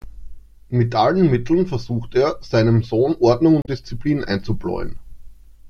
Mit allen Mitteln versucht er, seinem Sohn Ordnung und Disziplin einzubläuen.